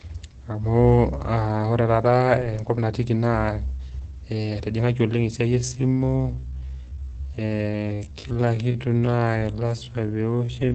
amu ore taata enkop natiiki naa etijing'ayie ole ng' esiai e simu, kila kitu naa lazima pee eoshi